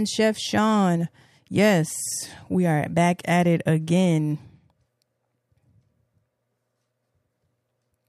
and Chef Sean. Yes, we are back at it again.